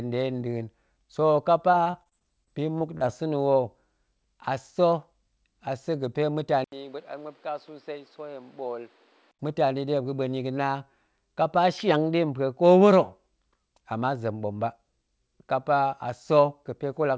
ɗe yinɗa̱a̱n, so ƙapa bi muk nɗasa̱na̱ wo, a sa̱ a sa̱ ga̱pe mutani ɓuet-an muop ka susei, so hen ɓool mutani ɗe muop ga̱ ɓuen yi ga̱na, kapa shiang nɗe mpue ko wuro, ama zem ɓom ba, kapa a sa̱ ga̱pe ko la